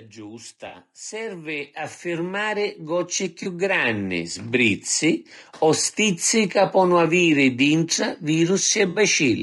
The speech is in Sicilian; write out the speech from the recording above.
giusta, servi a firmari gocci chiù granni, sbrizzi o stizzi ca ponnu aviri dintra virussi e bacilli,